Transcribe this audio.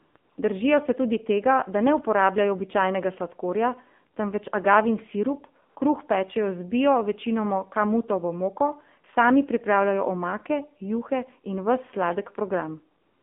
Držijo se tudi tega, da ne uporabljajo običajnega sladkorja, temveč agavin sirup, kruh pečejo z bio, večinoma kamutovo moko, sami pripravljajo omake, juhe in ves sladek program.